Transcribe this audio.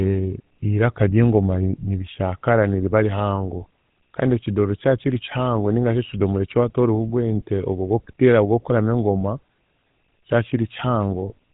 iraka ry’engoma ni- nirishaakaara niriba rihango, kandi ekidooro kya kiri kihango nigashi ekidoomora eki waataho oruhu gw’ente ogwe ogw'okuteera ogw'okukoramu engoma, kya kiri kihango,